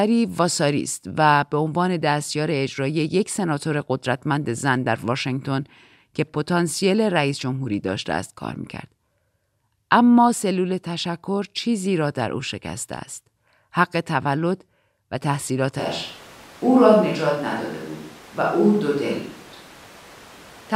واساری است و به عنوان دستیار اجرایی یک سناتور قدرتمند زن در واشنگتن که پتانسیل رئیس جمهوری داشته است کار میکرد اما سلول تشکر چیزی را در او شکسته است حق تولد و تحصیلاتش او را نجات نداده بود و او دو دل بود.